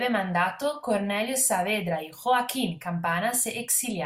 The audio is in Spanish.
mandato, Cornelio Saavedra y Joaquín Campana se exiliaron.